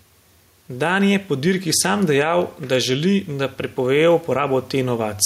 Dani je po dirki sam dejal, da želi, da prepovejo uporabo te inovacije.